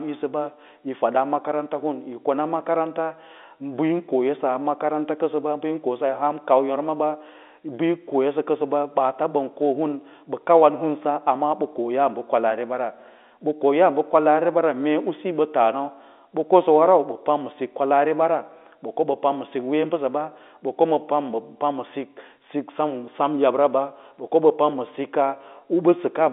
yisəba yigada makaranta hin, yi konaa makaranta bəyin ko yəsə makaranta kənso ba, ba yin koyasa ahan kau yama ba ba yi koyasə kənsoɓa, ɓaalo ɓa kon hisa amma ɓə koya bə kwnaari ɓara, kkya ba kwalaari mee usinyo ba ɓatas nau, ɓa kosəwə rau bə pam masik kwalaaribə ra, ko bə pam ma sik wee mbasa bə, ɓa kobə pam ma sik sem yabra ɓa, ɓa ko bə pam ma sika u